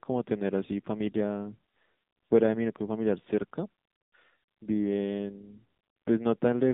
como tener así familia fuera de mi núcleo familiar cerca. Viven, pues no tan